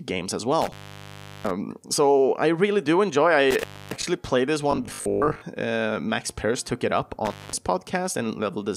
games as well. Um, so I really do enjoy. I actually played this one before. Uh, Max Pears took it up on podcast and Level